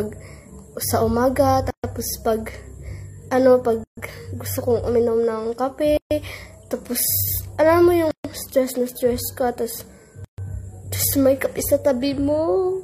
pag, sa umaga, tapos pag, ano, pag gusto kong uminom ng kape, tapos, alam mo yung stress na stress ka, tapos, tapos makeup isa tabi mo.